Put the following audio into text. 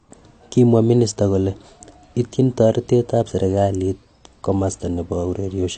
Kimwa minister kole ityin toretetap sirkalit komosta nepo ureryoshek